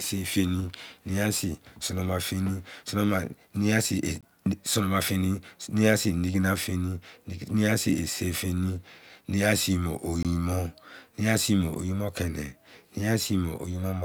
ise-feni, nein a sii sonoma-feni, nein a sii nigina-feni, nein a sii ise-feni, nein a sii mo oyi mo, nein a sii mo oyi mo